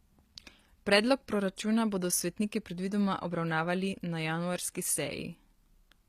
Predlog proračuna bodo svetniki predvidoma obravnavali na januarski seji.